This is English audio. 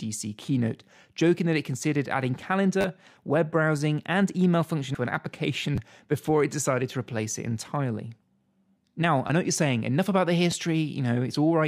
keynote, joking that it considered adding calendar, web browsing, and email functionality to an application before it decided to replace it entirely. Now, I know what you're saying, enough about the history, you know, it's all right